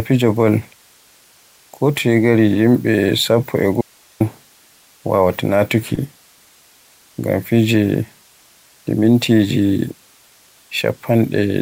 fijo bol ko toye gari yimɓe sappo e goo wawaata natuuki, ngam fijo ɗe mintiji chappanɗe